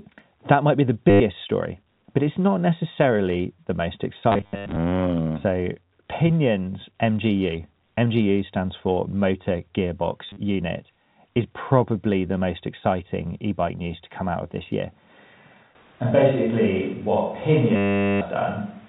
That might be the biggest story, but it's not necessarily the most exciting. Ah. So, Pinion's MGU, MGU stands for Motor Gearbox Unit, is probably the most exciting e bike news to come out of this year. And basically, what Pinion done